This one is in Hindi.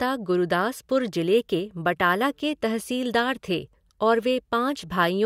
गुरदासपुर जिले के बटाला के तहसीलदार थे और वे पाँच भाइयों